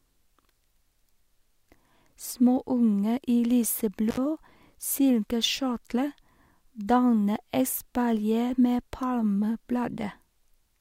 Småunger i lyseblå silkekjortler danner espalier med palmeblader.